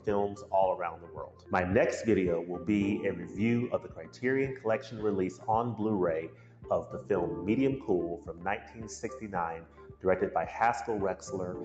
films all around the world. My next video will be a review of the Criterion Collection release on Blu-ray of the film Medium Cool from 1969, directed by Haskell Wexler